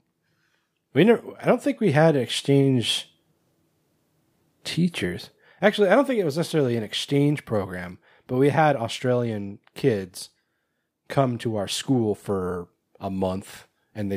We never, I don't think we had exchange teachers. Actually, I don't think it was necessarily an exchange program, but we had Australian kids come to our school for a month and they